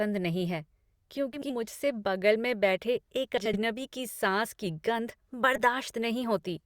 नहीं हैं, क्योंकि मुझसे बगल में बैठे एक अजनबी की सांस की गंध बर्दाश्त नहीं होती।